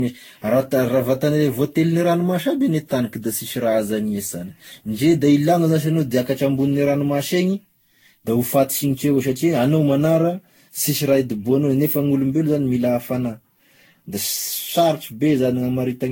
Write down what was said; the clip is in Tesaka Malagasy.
moa, raha ta- raha vantagny voateligne ranomasy aby gne tagny e ka da sisy raha azo hany esana ndre da hilagno zash anao de hiakatra ambone ranomasy egny de ho faty signitry avao satria anao magnara, sisy raha hidibohanao, nefa gn'olombelo zany mila hafagna, da s- sarotry be zany gn'hamarita